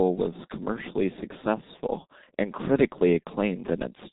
was commercially successful and critically acclaimed in its